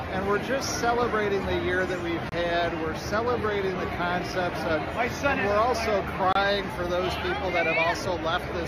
and we're just celebrating the year that we've had. We're celebrating the concepts of, we're also crying for those people that have also left this